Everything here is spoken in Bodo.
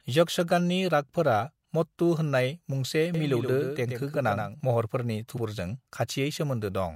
यक्षगाननि रागफोरा मट्टु होननाय मुंसे मिलौदो देंखो गोनां महरफोरनि थुबुरजों खाथियै सोमोनदो दं।